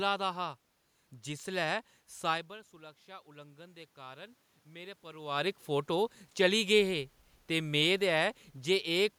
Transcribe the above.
दा हा जिसलै साइबर सुरक्षा लुआंघन दे कारण मेरे परोआरिक फोटो चली गे हे ते मेद ऐ जे एह्